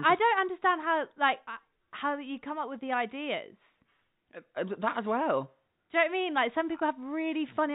just... I don't understand how like how you come up with the ideas. Uh, uh that as well. Do you know what I mean? Like some people have really funny